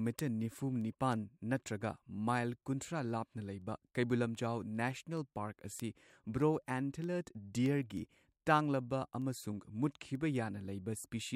kilometre ꯅꯤꯐꯨ ꯅꯤꯄꯥꯟ ꯅꯠꯇ꯭ꯔꯒ ꯃꯥꯏꯜ ꯀꯨꯟꯊ꯭ꯔꯥ ꯂꯥꯞꯅ ꯂꯩꯕ ꯀꯩꯕꯨꯜ ꯂꯝꯖꯥꯎ ꯅꯦꯁꯅꯦꯜ ꯄꯥꯔꯛ ꯑꯁꯤ ꯕ꯭ꯔꯣ ꯑꯦꯟꯇꯂꯔꯗ ꯗꯤꯌꯔꯒꯤ ꯇꯥꯡꯂꯕ ꯑꯃꯁꯨꯡ ꯃꯨꯠꯈꯤꯕ ꯌꯥꯅ ꯂꯩꯕ ꯁ꯭ꯄꯦꯁꯤꯁꯀꯤ